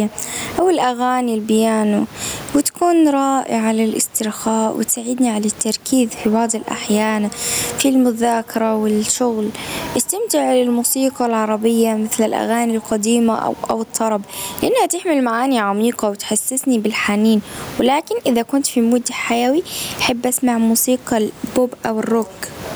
او الاغاني البيانو. وتكون رائعة للاسترخاء وتساعدني على التركيز في بعض الاحيان في المذاكرة والشغل استمتع بالموسيقى العربية مثل الاغاني القديمة او او الطرب. لانها تحمل معاني عميقة وتحسسني بالحنين ولكن اذا كنت في مود حيوي احب اسمع موسيقى البوب او الروك